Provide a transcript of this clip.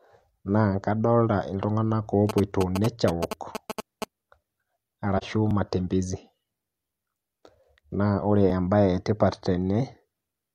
naa kadolita ltunganak oopoito nature walk arashu matemezi naa ore embaye etipat tene